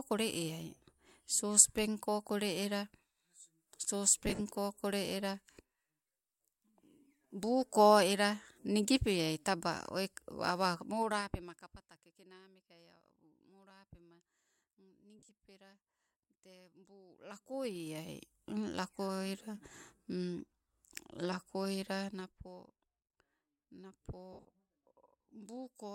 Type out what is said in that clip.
kolle eai. Sospenko kole ela, sospenko kole ela buu ko ela nigipeai taba awa molapema kapetaka kenamekai molapema, nigipela te bun lakoweai. Eng lakowela lako ela napo, napo buu